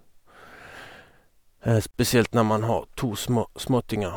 Spesielt når man har to små småttingar.